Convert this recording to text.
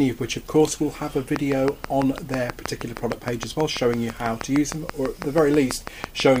of which, of course, will have a video on their particular product page as well, showing you how to use them, or at the very least, showing